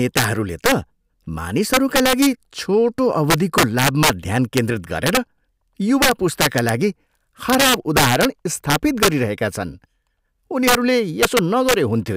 नेताहरूले त मानिसहरूका लागि छोटो अवधिको लाभमा ध्यान केन्द्रित गरेर युवा पुस्ताका लागि खराब उदाहरण स्थापित गरिरहेका छन्। उनीहरूले यसो नगरे हुन्थ्यो